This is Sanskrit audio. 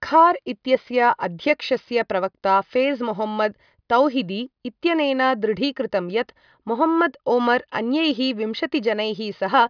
तखार् इत्यस्य अध्यक्षस्य प्रवक्ता फेज़ मोहम्मद् तौहिदी इत्यनेन दृढीकृतं यत् मोहम्मद् ओमर् अन्यैः विंशतिजनैः सह